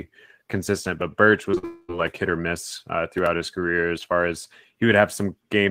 consistent, but Burch was a like hit or miss uh, throughout his career. As far as he would have some games